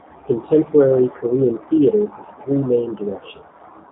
Contemporary Korean theatre has three main directions.